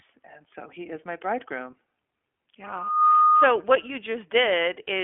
And so he is my bridegroom. Yeah. So, what you just did